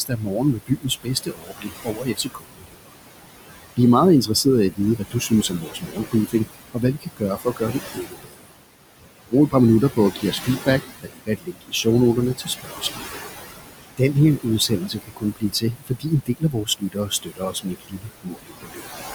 morgen med byens bedste overblik over FCK-nyheder. Vi er meget interesserede i at vide, hvad du synes om vores morgenbriefing, og hvad vi kan gøre for at gøre den endnu bedre. Brug et par minutter på at give os feedback. Der ligger et link i shownoterne til spørgeskema. Den her udsendelse kan kun blive til, fordi en del af vores lyttere støtter os med et lille måligt beløb.